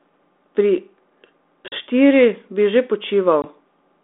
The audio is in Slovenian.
Pri štiri bi že počival.